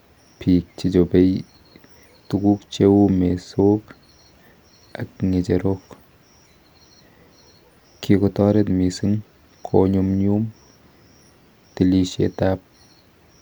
piik kochopee tuguuk cheuuu mesoook ak kitandosheek paisheen piik mashinisheeek